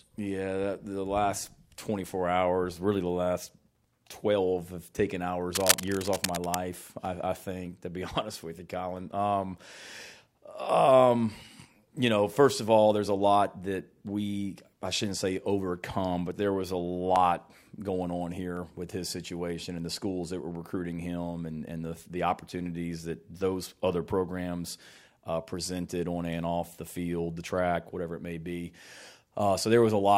Yeah, that, the last 24 hours, really the last 12 have taken hours off, years off my life, I, I think, to be honest with you, Colin. Um, um, you know, first of all, there's a lot that we, I shouldn't say overcome, but there was a lot going on here with his situation and the schools that were recruiting him and, and the, the opportunities that those other programs uh, presented on and off the field, the track, whatever it may be. Uh, so there was a lot